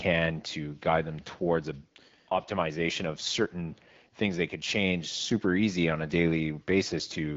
can to guide them towards a optimization of certain things they could change super easy on a daily basis to